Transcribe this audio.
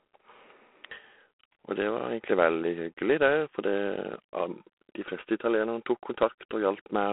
Og det var egentlig veldig hyggelig, det, fordi am de fleste italienerne tok kontakt og hjalp meg